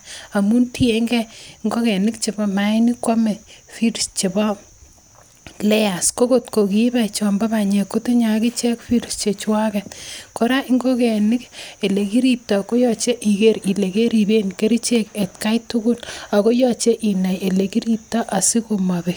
amun tienge ngokenik chebo maainik koame feeds chebo layers ko kotko kiibai chombo banyek kotinye ak ichek chechwaget. Kora ingokenik ele kiripto koyoche iger ile keripen kerichek atkai tugul ago yoche inai ele kiripto asikomobek.